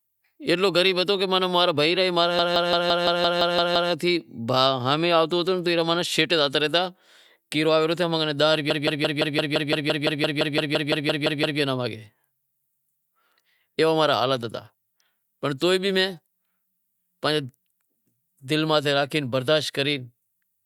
اتلو غریب ہوتو کہ موں ہامھوں آتو تو ماں را بھائی شیٹا زاتا رہتا کہ ای آوی رہیو متاں ام کن داہ روپیا ناں مانگے، ایوا امارا حالات ہتاپنڑ تو ئی بھی میں پانجی دل ماتھے راکھے برداشت کری